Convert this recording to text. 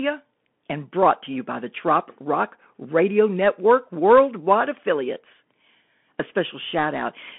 and brought to you by the Trop Rock Radio Network worldwide affiliates. A special shout out